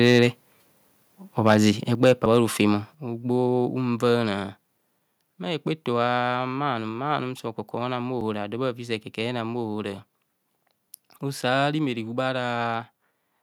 obhazi hepa bha rofen hogba unvaans bha hekpa eto a mma anum adobhaavi se ekakubho ehana ohora usa rimerehub ara